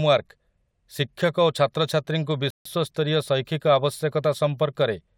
framework ଶିକ୍ଷକ ଓ ଛାତ୍ରଛାତ୍ରୀଙ୍କୁ ବିଶ୍ୱସ୍ତରୀୟ ଶୈକ୍ଷିକ ଆବଶ୍ୟକତା ସମ୍ପର୍କରେ